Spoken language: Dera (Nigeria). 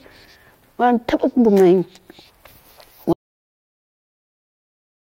wani taba kumbimai wu,